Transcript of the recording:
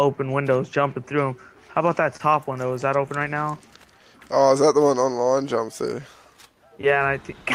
open windows, jumping through them, how about that top window? Is that open right now? Oh, is that the one on lawn jumps through? Yeah, and I think.